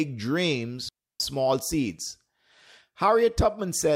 dreams small seeds. Harriet Tubman said